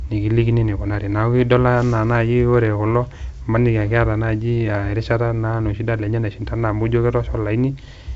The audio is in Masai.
nikilikini enikunari ,neeku imaniki naa aa ore kulok ,.maniki aa keta naaji erishata enye naishindan amu ijo ketoosho olaini